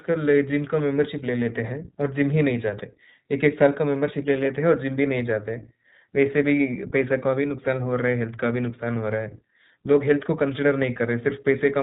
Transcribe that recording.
आजकल जिम का मेंबरशिप ले लेते हैं और जिम ही नहीं जाते एक एक साल का मेंबरशिप ले लेते हैं और जिम भी नहीं जाते वैसे भी पैसा का भी नुकसान हो रहा है हेल्थ का भी नुकसान हो रहा है लोग हेल्थ को कंसिडर नहीं कर रहे सिर्फ पैसे